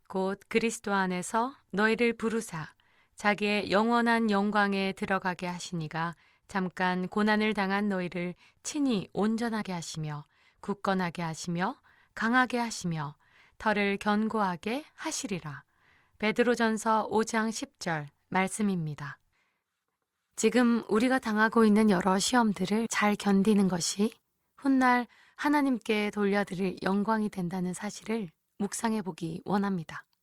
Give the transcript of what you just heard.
곧 그리스도 안에서 너희를 부르사 자기의 영원한 영광에 들어가게 하시니가 잠깐 고난을 당한 너희를 친히 온전하게 하시며 굳건하게 하시며 강하게 하시며 털을 견고하게 하시리라. 베드로전서 5장 10절 말씀입니다. 지금 우리가 당하고 있는 여러 시험들을 잘 견디는 것이 훗날 하나님께 돌려드릴 영광이 된다는 사실을 묵상해 보기 원합니다.